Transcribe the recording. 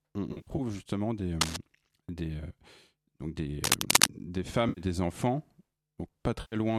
trouve justement des, des, donc euh, des, femmes des enfants, pas très loin